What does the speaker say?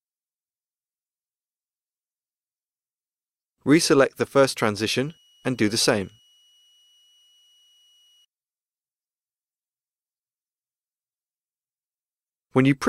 Reselect the first transition and do the same. When you